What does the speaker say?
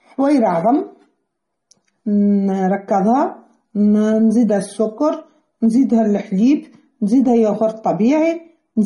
حوير عظم نركضها نزيدها السكر نزيدها الحليب نزيدها ياغورت طبيعي